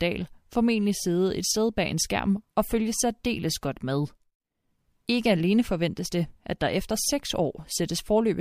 Dahl formentlig sidde et sted bag en skærm og følge særdeles godt med. Ikke alene forventes det, at der efter seks år sættes forløbet